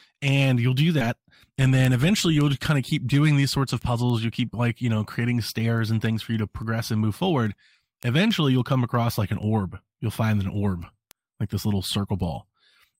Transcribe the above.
And you'll do that, and then eventually you'll kind of keep doing these sorts of puzzles. You keep like you know creating stairs and things for you to progress and move forward. Eventually, you'll come across like an orb. You'll find an orb, like this little circle ball